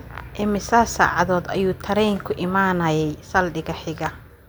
Immisa saacadood ayuu tareenku imanayay saldhigga xiga?